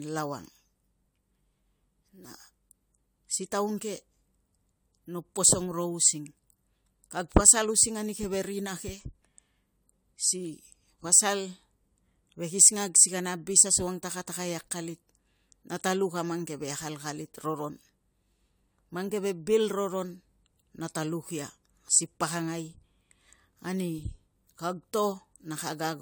lau ang. Na si taun ke no posong ro using kag pasal using ani keve rina ke si pasal ve kisingag, si kana abis asukang ta katakai i akalit. Nata luk a mang keve akalit roron, mang keve bil roron nata luk ia si pakangai ani kag to, na kag ago.